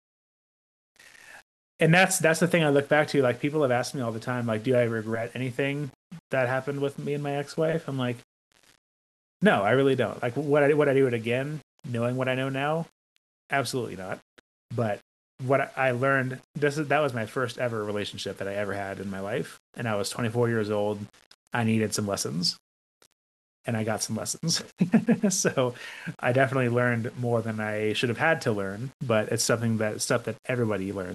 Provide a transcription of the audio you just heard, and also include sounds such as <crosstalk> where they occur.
And that's that's the thing I look back to. Like people have asked me all the time, like, do I regret anything that happened with me and my ex-wife? I'm like, no, I really don't. Like would I would I do it again, knowing what I know now? absolutely not. But what I learned this is that was my first ever relationship that I ever had in my life, and I was 24 years old. I needed some lessons, and I got some lessons. <laughs> So I definitely learned more than I should have had to learn, but it's something that stuff that everybody learns